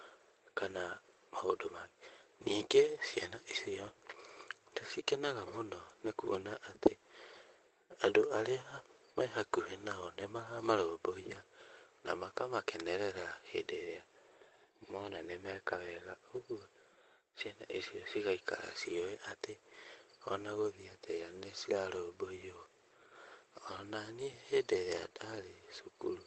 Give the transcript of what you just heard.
kana maũndũ maya, ningĩ ciana icio nĩ cikenaga mũno nĩ kuona atĩ, andũ arĩa mehakuhĩ nao nĩ maramarũbũyia na makamakenerera hĩndĩ ĩrĩa mona nĩ meka wega, ũguo ciana icio cigaikara ciũĩ atĩ, ona gũthiĩ atĩa nĩ cirarũbũyio, onaniĩ hĩndĩ ĩrĩa ndarĩ cukuru,